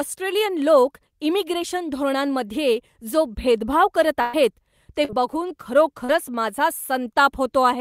Australian लोक immigration धोरणांमध्ये जो भेदभाव करत आहेत ते बघून खरोखरच माझा संताप होतो